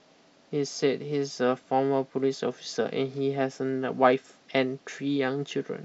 he said he's a former police officer and he has a wife and three young children